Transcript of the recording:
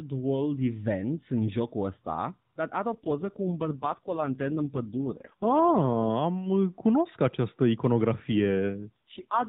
World Events în jocul ăsta dar are o poză cu un bărbat cu o lanternă în pădure. Ah, am cunosc această iconografie. Și